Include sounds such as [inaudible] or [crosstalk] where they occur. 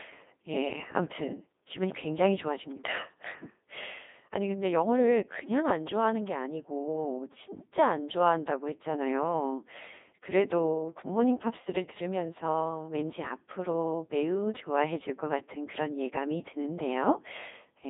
예, 아무튼, 기분이 굉장히 좋아집니다. [laughs] 아니, 근데 영어를 그냥 안 좋아하는 게 아니고, 진짜 안 좋아한다고 했잖아요. 그래도 굿모닝 팝스를 들으면서 왠지 앞으로 매우 좋아해 줄 것 같은 그런 예감이 드는데요.